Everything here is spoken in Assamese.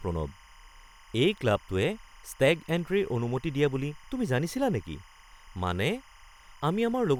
প্ৰণৱ, এই ক্লাবটোৱে ষ্টেগ এণ্ট্ৰিৰ অনুমতি দিয়ে বুলি তুমি জানিছিলা নেকি? মানে আমি আমাৰ